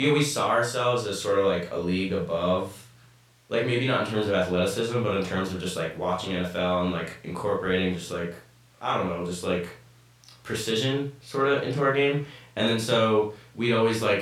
always saw ourselves as sort of like a league above like maybe not in terms of athleticism, but in terms of just like watching NFL and like incorporating just like I don't know, just like precision sort of into our game. And then so we'd always like